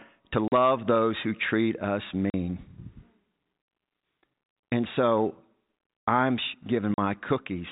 to love those who treat us mean. And so I'm giving my cookies